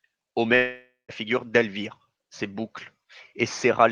Omer figure d'Elvire, ses boucles, et serra